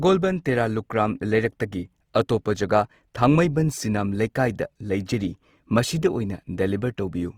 ꯁꯒꯣꯜꯕꯟ ꯇꯦꯔꯥ ꯂꯨꯀ꯭ꯔꯥꯝ ꯂꯩꯔꯛ ꯇꯒꯤ ꯑꯇꯣꯞꯄ ꯖꯒꯥ ꯊꯥꯡꯃꯩꯕꯟ ꯁꯤꯅꯥꯝ ꯂꯩꯀꯥꯏꯗ ꯂꯩꯖꯔꯤ꯫ ꯃꯁꯤꯗ ꯑꯣꯏꯅ ꯗꯦꯂꯤꯕꯔ ꯇꯧꯕꯤꯌꯨ ꯫